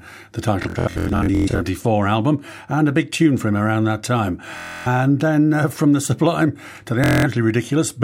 the title track of his 1974 album, and a big tune for him around that time. And then uh, from The Sublime to the absolutely ridiculous,